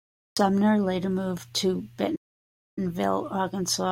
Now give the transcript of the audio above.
Sumner later moved to Bentonville, Arkansas